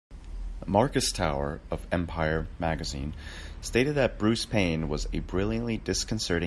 Marcus Trower, of "Empire" magazine, stated that Bruce Payne was "a brilliantly disconcerting